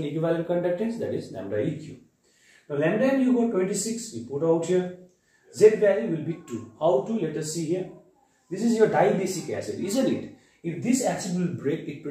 equivalent conductance that is lambda eq. Now lambda m you got 26, you put out here. Z value will be 2. How 2? Let us see here. This is your dibasic acid, isn't it? If this acid will break, it